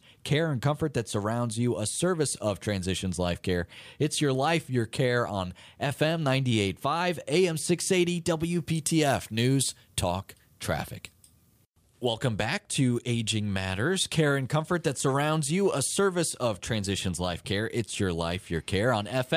care and comfort that surrounds you, a service of Transitions Life Care. It's your life, your care on FM 98.5, AM 680, WPTF, News, Talk, Traffic. Welcome back to Aging Matters, care and comfort that surrounds you, a service of Transitions Life Care. It's your life, your care on FM